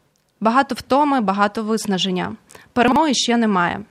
Багато втоми, багато виснаження. Перемоги ще немає.